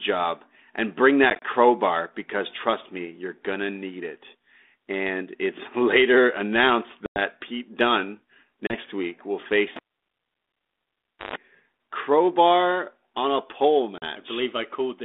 job and bring that crowbar because trust me, you're going to need it. And it's later announced that Pete Dunne next week will face crowbar on a pole match. I believe I called